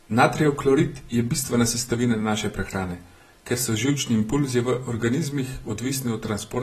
Natrijev klorid je bistvena sestavina naše prehrane, ker so živčni impulzi v organizmih odvisni od transporta